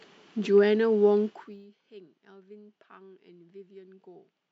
Joanna Wong Quee Heng Alvin Pang and Vivien Goh